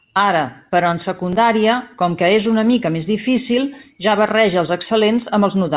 Ara, però, en Secundària, com que és una mica més difícil, ja barreja els excel·lents amb els